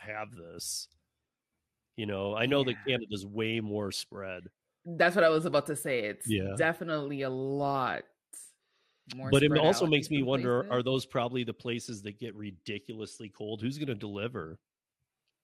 have this. You know, I know yeah. that Canada's way more spread. That's what I was about to say. It's yeah. definitely a lot more. But it also makes me wonder: are those probably the places that get ridiculously cold? Who's going to deliver?